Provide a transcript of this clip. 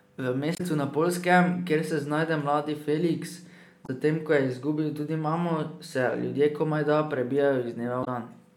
V mestecu na Poljskem, kjer se znajde mladi Feliks, zatem ko je izgubil tudi mamo, se ljudje komajda prebijajo iz dneva dan.